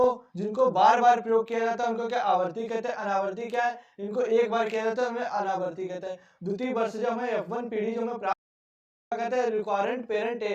वो जिनको बार बार प्रयोग किया जाता है उनको क्या आवर्ती कहते हैं अनावर्ती क्या है जिनको एक बार किया जाता है उन्हें अनावर्ती कहते हैं द्वितीय वर्ष जो हमें एफ वन पीढ़ी जो हमें प्राप्त कहते हैं रिक्वायरेंट पेरेंट ए